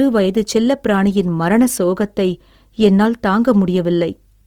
சிறுவயது செல்லப்பிராணியின் மரண சோகத்தை என்னால் தாங்க முடியவில்லை.